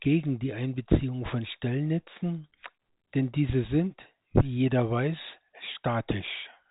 gegen die Einbeziehung von Stellnetzen, denn diese sind, wie jeder weiß, statisch.